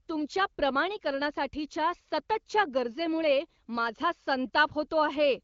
तुमच्या प्रमाणीकरणासाठीच्या सततच्या गरजेमुळे माझा संताप होतो आहे.